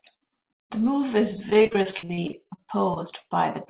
The move is vigorously opposed by the